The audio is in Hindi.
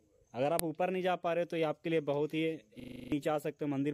अगर आप ऊपर नहीं जा पा रहे तो ये आपके लिए बहुत ही नीचे आ सकते हो मंदिर